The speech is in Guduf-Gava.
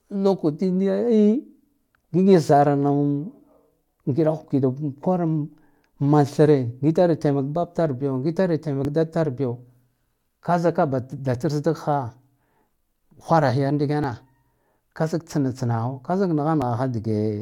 lokaci yayi ngigi zaranan kwaram man thre ngitran temak babtar biyo ngitar temak dattar biyo kazika “ba-da trasdakkha ghwarakh yan ndikena kazik tsnatsana ho kazik nagha nagha dige